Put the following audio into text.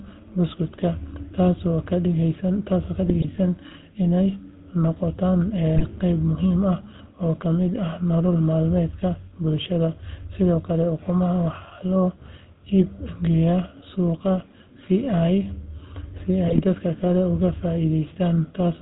buskudka taasoo ka dhigaysa inay noqdaan qayb muhiim ah oo ka mid ah nolol maalmeedka bulshada. Sidoo kale ukumaha waxaa loo iib geeyaa suuqa si ay dadka kale uga faa’iidaystaan, taasoo